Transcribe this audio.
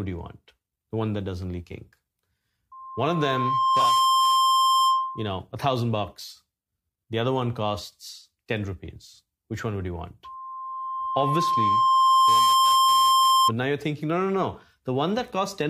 would you want? The one that doesn't leak ink. One of them costs, you know, a thousand bucks. The other one costs 10 rupees. Which one would you want? Obviously, the one that costs 10 rupees. But now you're thinking, no, no, no, the one that costs 10